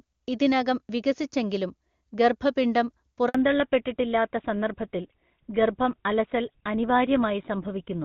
ഇതിനകം വികസിച്ചെങ്കിലും ഗർഭപിണ്ഡം പുറന്തള്ളപ്പെട്ടിട്ടില്ലാത്ത സന്ദർഭത്തിൽ ഗർഭം അലസൽ അനിവാര്യമായി സംഭവിക്കുന്നു.